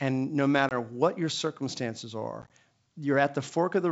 and no matter what your circumstances are, you're at the fork of the